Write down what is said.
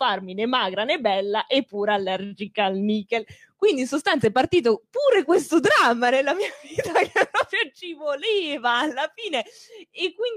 farmi né magra né bella, eppure allergica al nickel. Quindi, in sostanza, è partito pure questo dramma nella mia vita che proprio ci voleva alla fine. E quindi